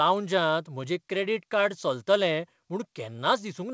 लाऊंजांत म्हजें credit card चलतलें म्हूण केन्नाच दिसूंक